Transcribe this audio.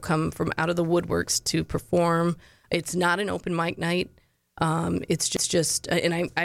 come from out of the woodworks to perform. It's not an open mic night. Um, it's just, and I, I